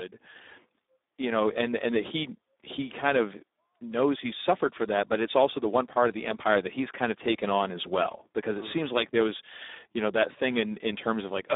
you know, and and that he he kind of knows he's suffered for that, but it's also the one part of the empire that he's kind of taken on as well. Because it hmm. seems like there was, you know, that thing in, in terms of like,